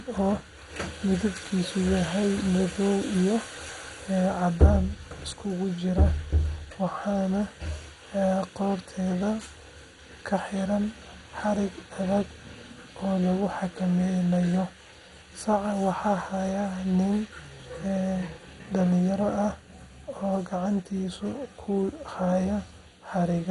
oo midabkiisu yahay madow iyo caddaan isugu jira, waxaana qoorteeda ka xiran xarig adag oo lagu xakameynayo. Saca waxaa haya nin dhallinyaro ah oo gacantiisa ku haya xarigga,